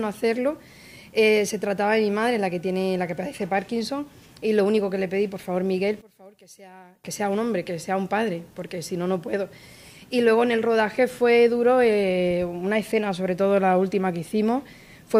no hacerlo. Eh, se trataba de mi madre, la que tiene, la que padece Parkinson, y lo único que le pedí, por favor, Miguel, por favor, que sea, que sea un hombre, que sea un padre, porque si no, no puedo. Y luego en el rodaje fue duro, eh, una escena, sobre todo la última que hicimos, fue